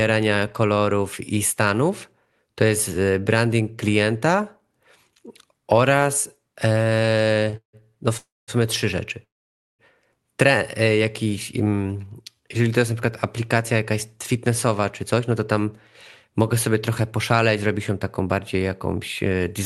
dobierania kolorów i stanów, to jest y, branding klienta oraz e, no w sumie trzy rzeczy. Tre, e, jakiś, jeżeli to jest na przykład aplikacja jakaś fitnessowa czy coś, no to tam mogę sobie trochę poszaleć, zrobić ją taką bardziej jakąś e,